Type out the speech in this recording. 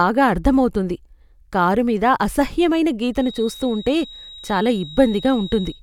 బాగా అర్థమవుతుంది. కారు మీద అసహ్యమైన గీతను చూస్తూ ఉంటే చాలా ఇబ్బందిగా ఉంటుంది.